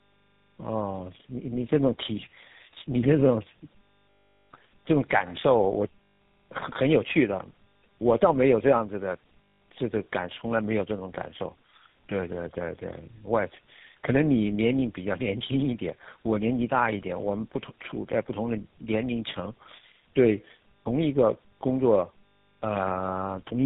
哦，你你这种体，你这种这种感受，我很很有趣的。我倒没有这样子的，这种感，从来没有这种感受。对对对对，我也是，可能你年龄比较 年轻一点，我年纪大一点，我们不同处在不同的年龄层，对同一个工作，呃，同一